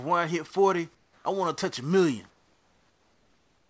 before I hit 40, I want to touch a million.